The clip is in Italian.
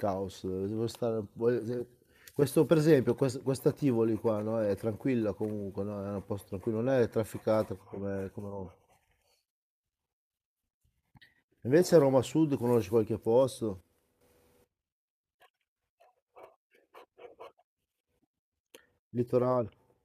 caos. Devo stare, un po'- questo per esempio, quest- questa Tivoli qua, no? È tranquilla comunque, no? È un posto tranquillo, non è trafficata come, come Roma. Invece a Roma Sud conosci qualche posto, litorale.